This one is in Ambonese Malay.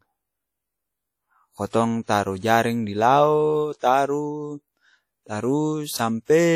kotong taro jareng di laoo taruu taruus sampee